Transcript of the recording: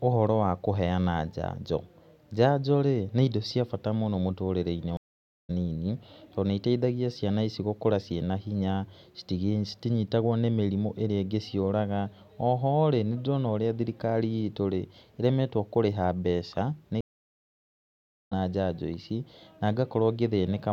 ũhoro wa kũheana njanjo. Njanjo-rĩ nĩ indo cia bata mũno mũtũrĩre-inĩ nini to nĩiteithagia ciana ici gũkũra cĩena hinya, citinyitagwo nĩ mĩrimũ ĩrĩa ĩngĩciũraga, oho-rĩ nĩndĩrona ũrĩa thirikari ĩtũ-rĩ ĩremetwo kũrĩha mbeca nĩgetha njanjo ici na ngakorwo ngĩthĩnĩka